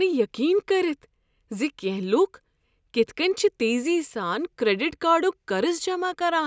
نہٕ یقین کٔرتھ ز کینٛہہ لکھ کتھہٕ كٕنۍ چھِ تیزی سان کریڈٹ کارڈک قرض جمع کران۔